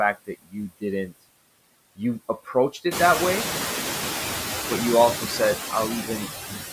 fact that you didn't you approached it that way but you also said I'll even include